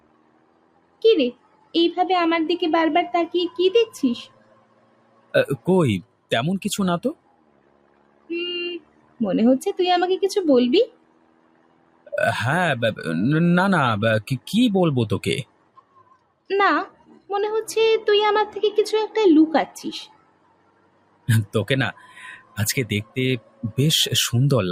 কি রে এইভাবে আমার দিকে বারবার তাকিয়ে কি দেখছিস কই তেমন কিছু না তো মনে হচ্ছে তুই আমাকে কিছু বলবি হ্যাঁ না না কি বলবো তোকে না মনে হচ্ছে তুই আমার থেকে কিছু একটা লুকাচ্ছিস তোকে না আজকে দেখতে বেশ সুন্দর